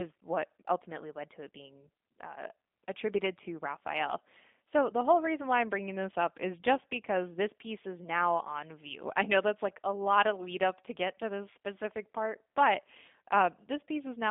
is what ultimately led to it being uh, attributed to Raphael. So, the whole reason why I'm bringing this up is just because this piece is now on view. I know that's like a lot of lead up to get to this specific part, but uh, this piece is now